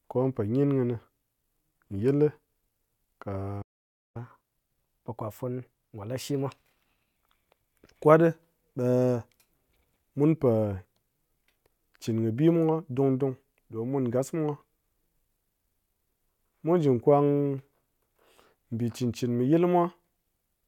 Ko mun pò nyin kɨnɨ nyɨlɨ ka pokop fun ngò lashi mwa. Kwat ɗi ɓe mun pò cɨn kɨ bi mwa dung-dung. Ɗo mun Ngas mwa mu jɨ nkwang mbi cɨn-cɨn mɨ yɨl mwa